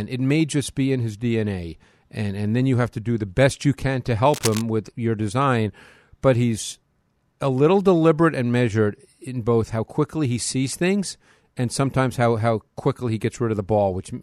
it may just be in his DNA, and and then you have to do the best you can to help him with your design. But he's a little deliberate and measured in both how quickly he sees things and sometimes how, how quickly he gets rid of the ball, which